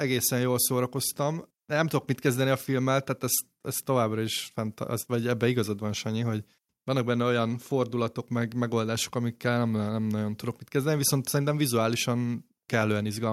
egészen jól szórakoztam, nem tudok mit kezdeni a filmmel, tehát ez, ez továbbra is, fent, az, vagy ebbe igazad van, Sanyi, hogy vannak benne olyan fordulatok, meg megoldások, amikkel nem, nem nagyon tudok mit kezdeni, viszont szerintem vizuálisan kellően izgalmas